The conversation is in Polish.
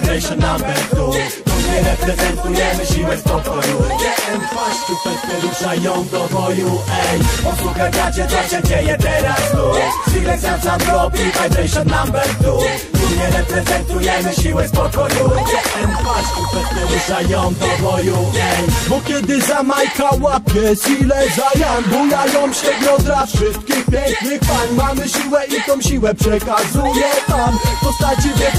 vibration number two Tu nie reprezentujemy siłę z pokoju GM paściu, pety ruszają do boju Ej, posłuchaj bracie, co się dzieje teraz tu Chile sam sam zrobi, vibration number two nie reprezentujemy siły spokoju Jestem patrz, kupetne ruszają do boju Bo kiedy za Majka łapie sile Zajandujają się biodra wszystkich pięknych pań Mamy siłę i tą siłę przekazuję tam W postaci